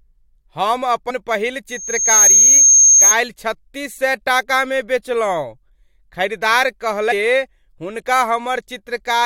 हम अपन पहिल चित्रकारी काल्हि छत्तीस सए टाकामे बेचलहुँ। खरीदार कहलनि जे हुनका हमर चित्रकारी